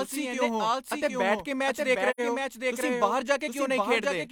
ਤੁਸੀਂ ਇੰਨੇ ਆਲਸੀ ਕਿਉਂ ਹੋ ਅਤੇ ਬੈਠ ਕੇ ਮੈਚ ਦੇਖ ਰਹੇ ਹੋ? ਤੁਸੀਂ ਬਾਹਰ ਜਾ ਕੇ ਕਿਉਂ ਨਹੀਂ ਖੇਡਦੇ?